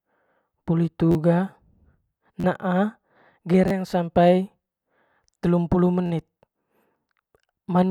poli hitu ga naa gereng sampai telum pulu menit manuk